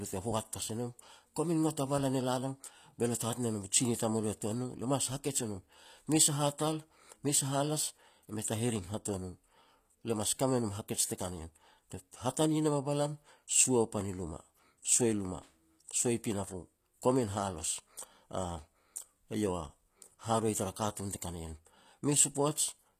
lo te hoat pasi nom, komin ngot a balan e la nam bete hat ne nom u tsinih tamulo e tuan no. Le mas hakej e nom, mes a hatal mes a halas e mei ta hiring hatuan u, le mas ka me nom hakej te ka na ien. Te hatane nam a balan, sua pan i luma, sua i luma, sua i pinapo, komin halos." Eiau haroi tara katun te ka na ien. Mes u poaj,